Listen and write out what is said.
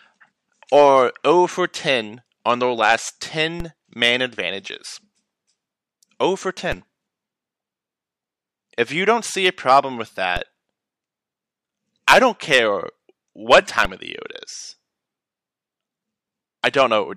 are 0 for 10 on their last 10 man advantages. 0 for 10. If you don't see a problem with that, I don't care what time of the year it is. I don't know what we're